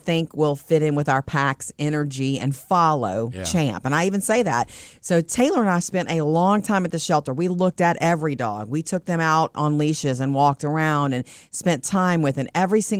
think will fit in with our pack's energy and follow yeah. Champ. And I even say that. So Taylor and I spent a long time at the shelter. We looked at every dog. We took them out on leashes and walked around and spent time with, and every single